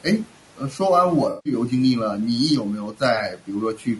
哎，呃，说完我游经历了，你有没有在比如说去